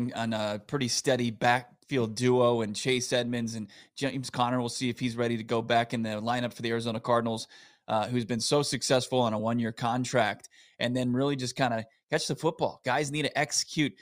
on, on a pretty steady backfield duo and Chase Edmonds and James Conner. We'll see if he's ready to go back in the lineup for the Arizona Cardinals, uh, who's been so successful on a one year contract, and then really just kind of catch the football. Guys need to execute.